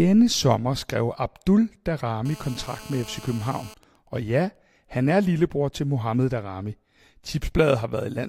Denne sommer skrev Abdul Darami kontrakt med FC København. Og ja, han er lillebror til Mohammed Darami. Tipsbladet har været i